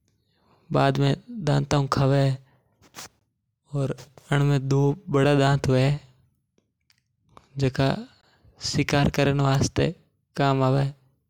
हवे और सो बड़ा दांत हवे। जिका शिकार करवा में काम लेवे